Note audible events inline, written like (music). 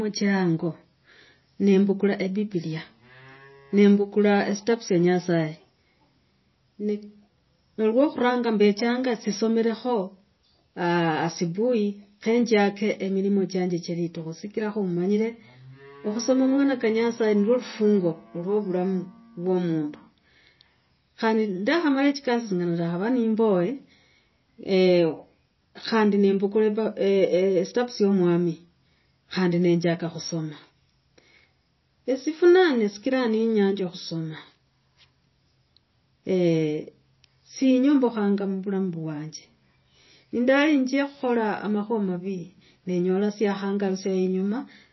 cha hango nembukula ebiblia nembukula esitavu sya nyasaye. Ne nelokhuranga mbetsanga sisomrekho asubuhi. Kho njaka emirimo chanje che litukhu. Sikra khumanyre akhusoma mang’ana ka nyasaye nilwa lufunguo lwo ovulamu vwa omundu khandi nindakhamala chikasi singana nakhava nemboe, eeh. Khandi nimbukula (hesitation) sitavu sya omwami khandi nenjaka khusoma, esifunaa nesikiraa nenyanja khusoma (hesitation) sinyombokhanga muvulamu vwanje nindalinji khokhala amakhuva mavi nenyola syakhangalusia yinyuma